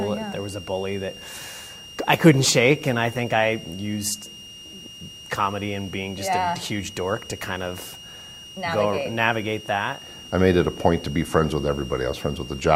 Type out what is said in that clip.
yeah, yeah. there was a bully that I couldn't shake, and I think I used comedy and being just yeah. a huge dork to kind of navigate. Go, navigate that. I made it a point to be friends with everybody. I was friends with the